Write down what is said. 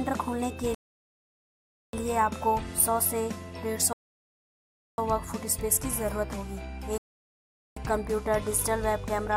centre खोलने के लिए आपको 100 से 150 वर्क फुट स्पेस की ज़रूरत होगी एक कंप्यूटर डिजिटल वेब कैमरा